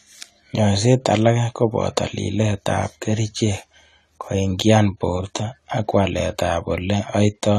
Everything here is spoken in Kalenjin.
Nyoiset alake kopoto lilet ap kerichek koingian porto, ak walet ap ole aito